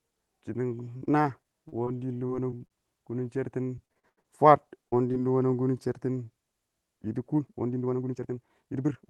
shɪdɔ yɔrʊb wɔɔn dɪn shɛrtɪ kʊnʊng shɛrɛn kʊnʊn wɔɔn dim dɪ shɛrɛn kʊnʊn wɔɔn dim dɪ shɛrɛn kʊnʊng shɛrtɪn nad wɔɔn dɪɪn dɪ shɛrɛn kʊnʊng shɛrtɪn fwaad wɔɔn dɪɪn dɪ shɛran kʊsnʊr shɛrtɪn yɪdɪbɪr